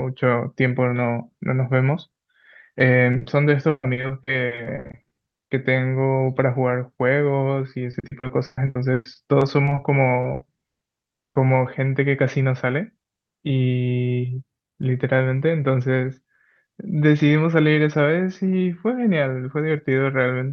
mucho tiempo no, no nos vemos. Eh, son de estos amigos que, que tengo para jugar juegos y ese tipo de cosas, entonces todos somos como, como gente que casi no sale y literalmente entonces... Decidimos salir esa vez y fue genial, fue divertido realmente.